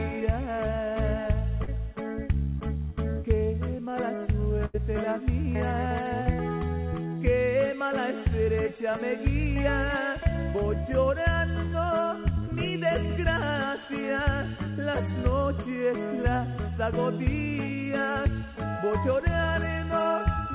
querías. Qué mala suerte la mía, qué mala estrecha me guía. Voy llorando mi desgracia, las noches las hago Voy llorando